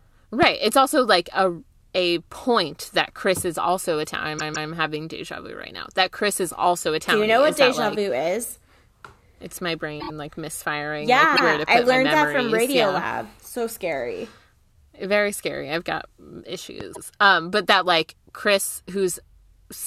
Right. It's also like a a point that Chris is also Italian. I'm having deja vu right now. That Chris is also Italian. Do you know what deja like, vu is? It's my brain like misfiring. Yeah, like, I learned that from Radio yeah. Lab. So scary. Very scary. I've got issues. Um, but that like Chris, who's